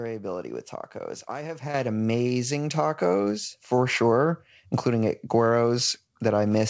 variability with tacos. I have had amazing tacos for sure, including at Guero's that I miss